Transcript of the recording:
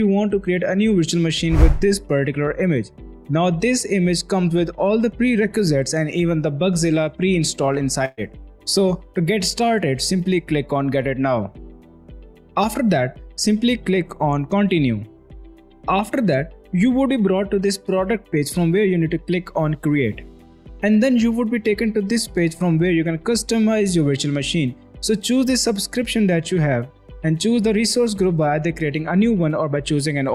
want to create a new virtual machine with this particular image. Now this image comes with all the prerequisites and even the Bugzilla pre-installed inside it. So to get started, simply click on get it now. After that, simply click on continue. After that, you would be brought to this product page from where you need to click on create. And then you would be taken to this page from where you can customize your virtual machine. So choose the subscription that you have and choose the resource group by either creating a new one or by choosing an